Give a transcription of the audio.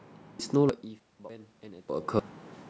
it's no longer if but when an attack would occur